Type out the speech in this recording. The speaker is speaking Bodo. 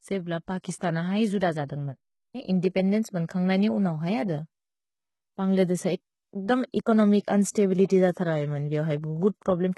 सेव्ल पकिस्तन है जुद जादमत्। इन्देपेन्देन्चे बन् खन्ग् ननि उनौ है अद। भन्ग्लदेश एक्दोम् एचोनोमिच् उन्स्तबिलित्य् ज थर है मन् बिहो है। Good problem